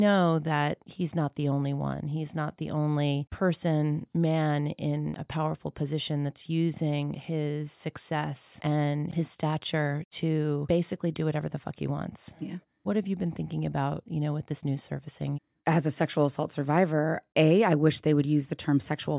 know that he's not the only one. He's not the only person, man in a powerful position that's using his success and his stature to basically do whatever the fuck he wants. Yeah. What have you been thinking about, you know, with this new surfacing? As a sexual assault survivor, A, I wish they would use the term sexual